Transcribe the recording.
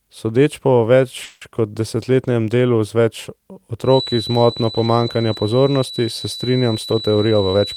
Sodeč po več kot desetletnem delu z več otroki z motnjo pomanjkanja pozornosti, se strinjam s to teorijo v več pogledih.